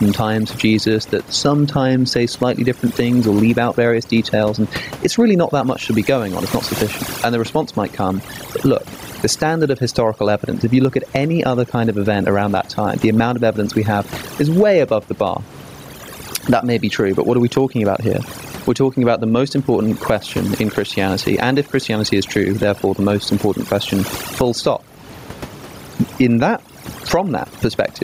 and times of Jesus that sometimes say slightly different things or leave out various details, and it's really not that much to be going on. It's not sufficient. And the response might come, but look, the standard of historical evidence, if you look at any other kind of event around that time, the amount of evidence we have is way above the bar. That may be true, but what are we talking about here? We're talking about the most important question in Christianity, and if Christianity is true, therefore the most important question, full stop. In that, from that perspective,